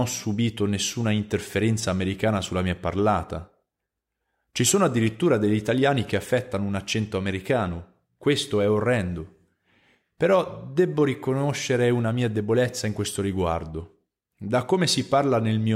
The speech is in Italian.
ho subito nessuna interferenza americana sulla mia parlata. Ci sono addirittura degli italiani che affettano un accento americano. Questo è orrendo. Però debbo riconoscere una mia debolezza in questo riguardo. Da come si parla nel mio